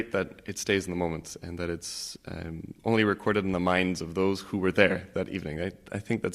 that it stays in the moment and that it's um, only recorded in the minds of those who were there that evening. I, I think that's